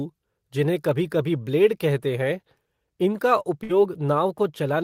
जिन्हें कभी कभी ब्लेड कहते हैं, इनका उपयोग नाव को चलाने